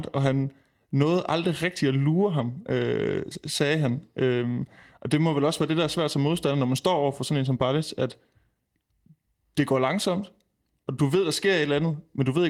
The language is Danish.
og han nåede aldrig rigtigt at lure ham, øh, sagde han. Øh, og det må vel også være det, der er svært som modstander, når man står over for sådan en som Ballis, at det går langsomt, og du ved, der sker et eller andet, men du ved ikke,